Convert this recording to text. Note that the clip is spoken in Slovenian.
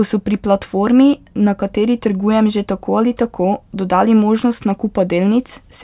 so pri platformi na kateri trgujem že tako ali tako, dodali možnost nakupa delnic,